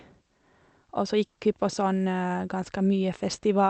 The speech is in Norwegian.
Og så gikk vi på sånn ganske mye festivaler.